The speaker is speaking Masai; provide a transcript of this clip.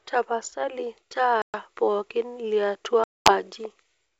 tapasali taara pookin liatwa aji